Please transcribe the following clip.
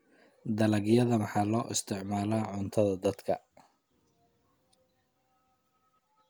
Dalagyada waxaa loo isticmaalaa cuntada dadka.